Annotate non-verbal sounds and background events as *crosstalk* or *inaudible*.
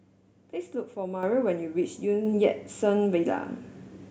please look for Mario when you reach *unintelligible* Yat Sen Villa